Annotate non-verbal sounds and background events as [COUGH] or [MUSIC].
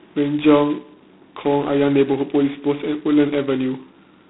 Renjong [UNINTELLIGIBLE] Ayer Neighbourhood Police Post and Woodland Avenue